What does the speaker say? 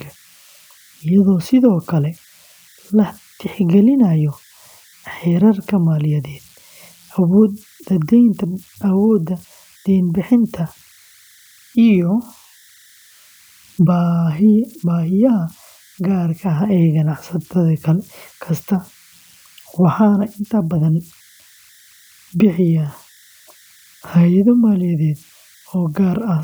iyadoo sidoo kale la tixgelinayo xeerarka maaliyadeed, awoodda deyn-bixinta, iyo baahiyaha gaarka ah ee ganacsade kasta, waxaana inta badan bixiya hay’ado maaliyadeed oo gaar ah